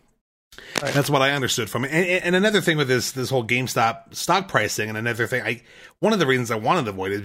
Right. That's what I understood from it. And, and, another thing with this this whole GameStop stock pricing, and another thing, I one of the reasons I wanted to avoid is